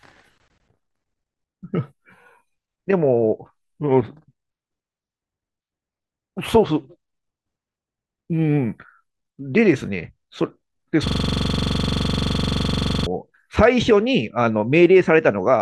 でも、うんそうそう、うん。でですね、そで、そのー最初にあの命令されたのが、